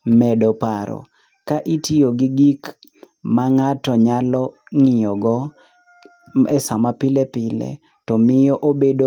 Medo paro. Ka itiyo gi gik ma ng'ato nyalo ng'iyogo e sa mapile pile to miyo obedo